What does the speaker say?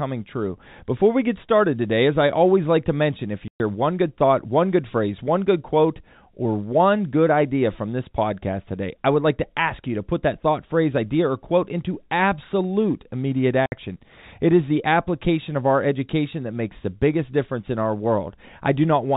coming true. Before we get started today, as I always like to mention, if you hear one good thought, one good phrase, one good quote, or one good idea from this podcast today, I would like to ask you to put that thought, phrase, idea, or quote into absolute immediate action. It is the application of our education that makes the biggest difference in our world. I do not want